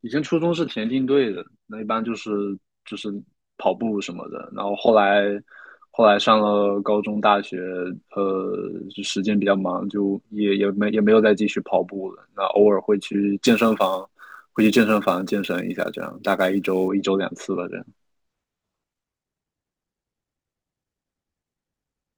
以前初中是田径队的，那一般就是就是跑步什么的。然后后来后来上了高中、大学，呃，就时间比较忙，就也也没也没有再继续跑步了。那偶尔会去健身房，会去健身房健身一下，这样大概一周一周两次吧，这样。